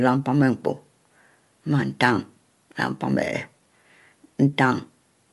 ari por mieh ntan, ntan